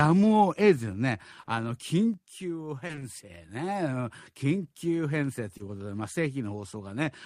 やむを得ずねあの緊急編成ね緊急編成ということでまあ正規の放送がね